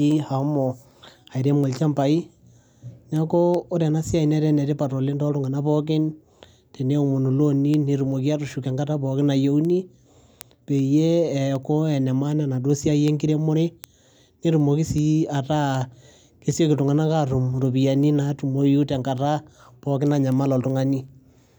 ashomo airemo ilchambai, neeku ore ena siai neet ene tipat oleng' too iltungana pookin tenomoni loni, netumokini atushuk enkata pookin nayouni , peyie ekuu enemaana enaduo siai enkiremore, netumoki saa ataa kesioki iltung'ana atum iropiani natumoyu tenkata pookin nanyamal oltung'ani.